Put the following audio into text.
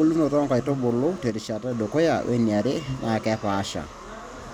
embulunoto oo nkaitubulu te rishata edukuya weniare naa kapaasha.